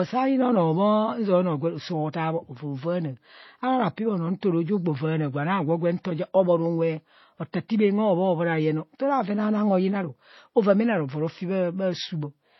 saayina onoo bhọọ, nzia onvo gwe tre osaa taa bho ogbo vaana, arara pir anoo nto jo gbo vaana gwan agwo gwen, obhora unwe otaa taa inmbhin hoobho, hobho rayen, nto ra bhoven aonang hoyina aru ovaa mene aru oroti bha suubho